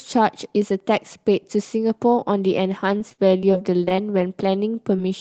charge is a tax paid to Singapore on the enhanced value of the land when planning permission